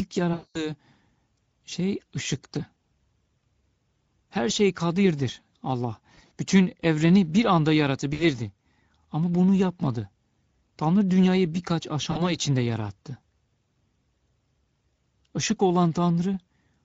ilk yarattığı şey ışıktı. Her şey kadirdir Allah. Bütün evreni bir anda yaratabilirdi. Ama bunu yapmadı. Tanrı dünyayı birkaç aşama içinde yarattı. Işık olan Tanrı